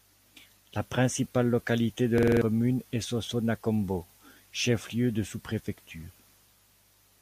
La principale localité de commune est Sosso-Nakombo, chef-lieu de sous-préfecture.